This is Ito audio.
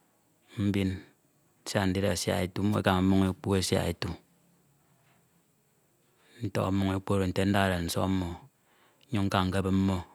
siak ndide asiak etu, mmo ekama mmoñ ekpu esiak etu, ntoho mmoñ ekpu oro nte ndade nsọk mmo nnyin nkade nkebup mmo